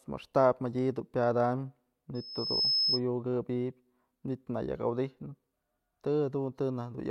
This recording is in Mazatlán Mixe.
maxtap madyë dun pyadam manytë dun kuyukëp ji'ib manytë në yak awi'idijnëp të dun, të najk dun